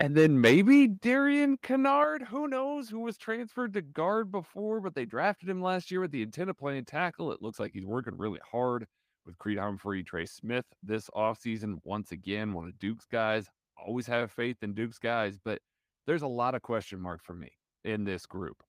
And then maybe Darian Kinnard, who knows, who was transferred to guard before, but they drafted him last year with the intent of playing tackle. It looks like he's working really hard with Creed Humphrey, Trey Smith this offseason. Once again, one of Duke's guys. Always have faith in Duke's guys, but there's a lot of question mark for me in this group.